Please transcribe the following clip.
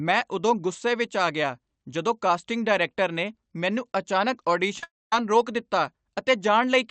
ਮੈਂ ਉਦੋਂ ਗੁੱਸੇ ਵਿੱਚ ਆ ਗਿਆ ਜਦੋਂ ਕਾਸਟਿੰਗ ਡਾਇਰੈਕਟਰ ਨੇ ਮੈਨੂੰ ਅਚਾਨਕ ਆਡੀਸ਼ਨ ਦੌਰਾਨ ਰੋਕ ਦਿੱਤਾ ਅਤੇ ਜਾਣ ਲਈ